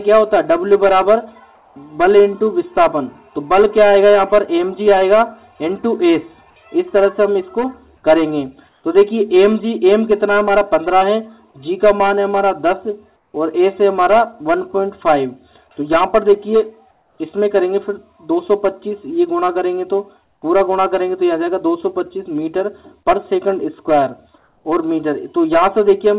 क्या होता है डब्ल्यू बराबर बल इंटू विस्थापन तो बल क्या आएगा यहाँ पर एम जी आएगा टू एस इस तरह से हम इसको करेंगे तो देखिए एम जी एम कितना है हमारा पंद्रह है जी का मान है हमारा दस और एस है हमारा वन पॉइंट फाइव तो यहाँ पर देखिए इसमें करेंगे फिर 225 ये गुणा करेंगे तो पूरा गुणा करेंगे तो यह आ जाएगा 225 मीटर पर सेकंड स्क्वायर और मीटर तो यहाँ से देखिए हम